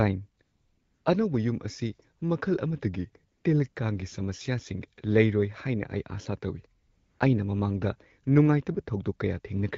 Client: "ꯑꯅꯧꯕ ꯌꯨꯝ ꯑꯁꯤ ꯃꯈꯜ ꯑꯃꯠꯇꯒꯤ ꯇꯤꯜ-ꯀꯥꯡꯒꯤ ꯁꯃꯁ꯭ꯌꯥꯁꯤꯡ ꯂꯩꯔꯣꯏ ꯍꯥꯏꯅ ꯑꯩ ꯑꯥꯁꯥ ꯇꯧꯏ; ꯑꯩꯅ ꯃꯃꯥꯡꯗ ꯅꯨꯡꯉꯥꯏꯇꯕ ꯊꯧꯗꯣꯛ ꯀꯌꯥ ꯊꯦꯡꯅꯈ꯭ꯔꯦ꯫"